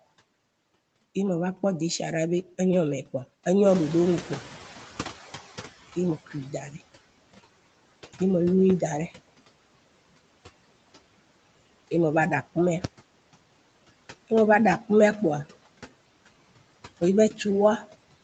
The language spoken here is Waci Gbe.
Yi me va kpɔ desia ɖa be enyɔmɛ kpoa, enyɔ ɖoɖonu kpoa, ye me kui daɖè, ye me luĩ daɖe. ye me va ɖa akumɛa, ye me va ɖa kumɛa kpoa, Me yi va tsu wɔa